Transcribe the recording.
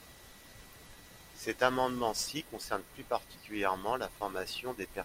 Cet amendement-ci concerne plus particulièrement la formation des